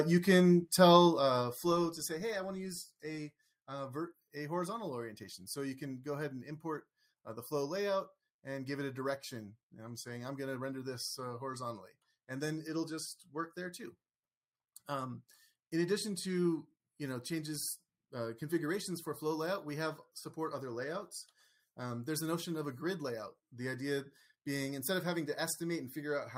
you can tell uh, flow to say, hey, I want to use a, uh, a horizontal orientation. So you can go ahead and import uh, the flow layout and give it a direction. And I'm saying I'm going to render this uh, horizontally, and then it'll just work there too. Um, in addition to you know changes uh, configurations for flow layout, we have support other layouts. Um, there's a notion of a grid layout. The idea being instead of having to estimate and figure out